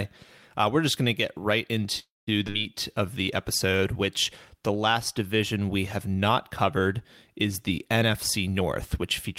Uh, we're just going to get right into the meat of the episode, which the last division we have not covered is the NFC North, which features